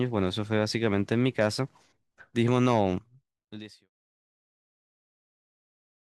bueno, eso fue básicamente en mi casa, dijimos, no, los 18 vamos a tomar,